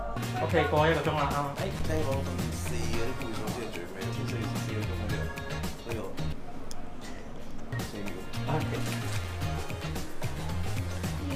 O K，過一個鐘啦啊！誒，聽講四嗰啲觀眾先係最尾，四個仲有，哎呦，四秒。依